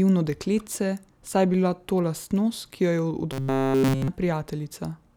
naivno dekletce, saj je bila to lastnost, ki jo je odobravala njena prijateljica.